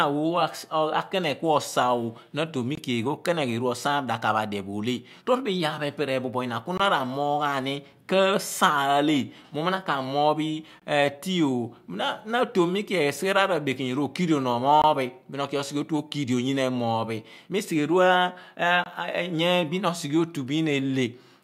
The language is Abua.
ra wa oogh akenegh ku osa na atom mo iki eegho kenegh eeru osaam dakaany pho adien ohle torobo iyaar pho epe reephu bo nyina ku na ramoogh ghan ni ko osa ohle mughumo na ka moophi tea po na atom mo iki esighe iyaar abekeeny eru okirion omoophi pir oki osighe otu okirion bin nyina emoophi mo isighe otu okirion bin nyina emoophi pir oke osighe otu okirion bin nyina emoophi mo isighe elru nyeen bin osighe otu bin nyina enle